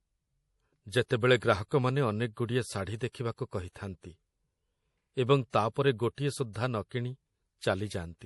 ଯେତେବେଳେ ଗ୍ରାହକମାନେ ଅନେକଗୁଡ଼ିଏ ଶାଢ଼ୀ ଦେଖିବାକୁ କହିଥାନ୍ତି, ଏବଂ ତା' ପରେ ଗୋଟିଏ ସୁଦ୍ଧା ନ କିଣି ଚାଲିଯାଆନ୍ତି।